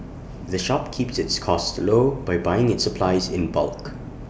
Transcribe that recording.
the shop keeps its costs low by buying its supplies in bulk